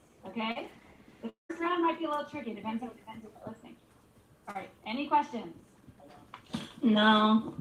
okay? The first round might be a little tricky. Depends on depends if you're listening. All right. Any questions? No. All